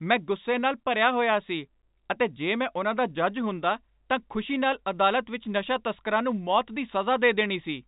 ਮੈਂ ਗੁੱਸੇ ਨਾਲ ਭਰਿਆ ਹੋਇਆ ਸੀ ਅਤੇ ਜੇ ਮੈਂ ਉਨ੍ਹਾਂ ਦਾ ਜੱਜ ਹੁੰਦਾ ਤਾਂ ਖ਼ੁਸ਼ੀ ਨਾਲ ਅਦਾਲਤ ਵਿੱਚ ਨਸ਼ਾ ਤਸਕਰਾਂ ਨੂੰ ਮੌਤ ਦੀ ਸਜ਼ਾ ਦੇ ਦੇਣੀ ਸੀ।